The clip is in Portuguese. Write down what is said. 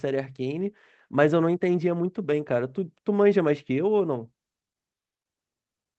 série Arcane, mas eu não entendia muito bem, cara. Tu, tu manja mais que eu ou não?